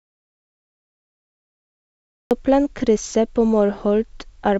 Toplankrysset på Morholt er